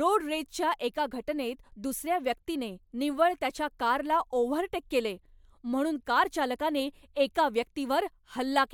road रेजच्या एका घटनेत दुसऱ्या व्यक्तीने निव्वळ त्याच्या कारला ओव्हरटेक केले म्हणून कार चालकाने एका व्यक्तीवर हल्ला